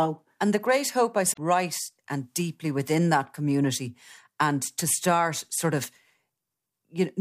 sow. And the great hope, I right and deeply within that community and to start sort of you know,